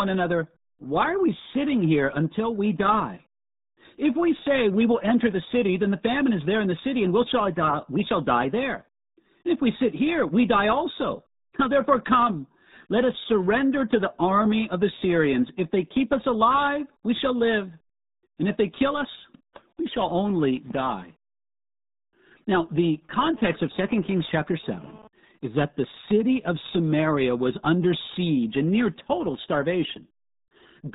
another, Why are we sitting here until we die? If we say we will enter the city, then the famine is there in the city, and we shall die, we shall die there. And if we sit here, we die also. Now therefore come, let us surrender to the army of the Syrians. If they keep us alive, we shall live. And if they kill us, we shall only die. Now, the context of 2 Kings chapter 7 is that the city of Samaria was under siege and near total starvation.